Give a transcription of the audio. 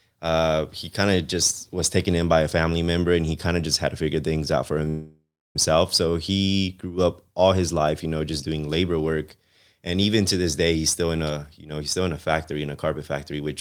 Uh, he kind of just was taken in by a family member, and he kind of just had to figure things out for himself. So he grew up all his life, you know, just doing labor work, and even to this day, he's still in a you know he's still in a factory in a carpet factory, which